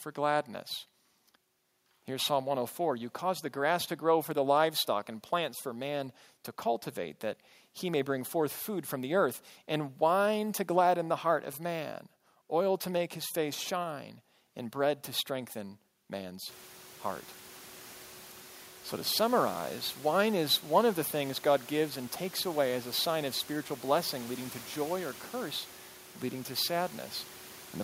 for gladness. Here's Psalm 104 You cause the grass to grow for the livestock and plants for man to cultivate, that he may bring forth food from the earth, and wine to gladden the heart of man, oil to make his face shine and bread to strengthen man's heart. So, to summarize, wine is one of the things God gives and takes away as a sign of spiritual blessing, leading to joy or curse, leading to sadness. And the